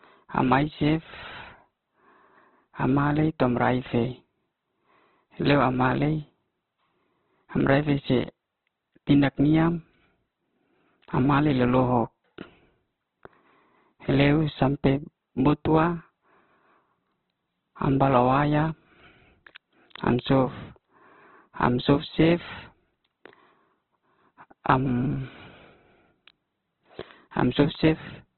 am mae cef am male tom'raife leo am male am ra fe se pindak miam am male lo'lohok heleu sampe boutua am bala waya am sof am sof cef am sof cef